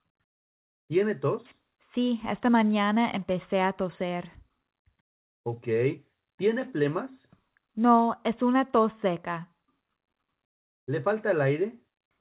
¿Tiene tos? Sí, esta mañana empecé a toser. Ok. ¿Tiene flemas? No, es una tos seca. ¿Le falta el aire?